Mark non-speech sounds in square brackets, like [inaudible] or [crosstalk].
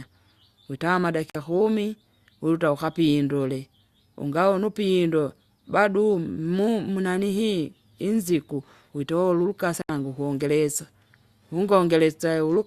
[noise] witama dakika kumi, [noise] wiruta ukapindule, [noise] ungaone upindo, [noise] bado umu- mu- munahii, [noise] inziku, [noise] witola ulukasi akangi ukongelesa, [noise] ungongeletsya